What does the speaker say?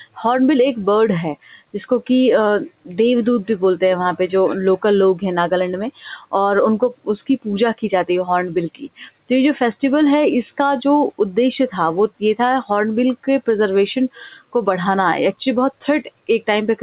hornbill एक bird है जिसको कि देवदूत भी बोलते हैं वहाँ पे जो लोकल लोग हैं नागालैंड में और उनको उसकी पूजा की जाती है हॉर्नबिल की तो ये जो फेस्टिवल है इसका जो उद्देश्य था वो ये था हॉर्नबिल के प्रजर्व कंजर्वेशन को बढ़ाना है एक्चुअली बहुत थ्रेट एक टाइम पे